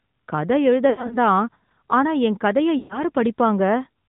கதை எழுதலாம் தான், ஆனா என் கதையை யாரு படிப்பாங்க?